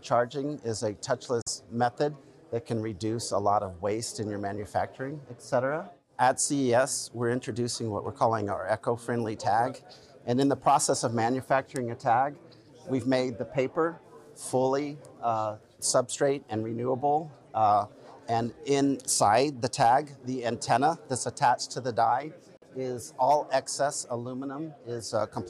charging is a touchless method that can reduce a lot of waste in your manufacturing, etc. At CES, we're introducing what we're calling our eco friendly tag. And in the process of manufacturing a tag, we've made the paper fully uh, substrate and renewable. Uh, and inside the tag, the antenna that's attached to the die is all excess aluminum is uh, completely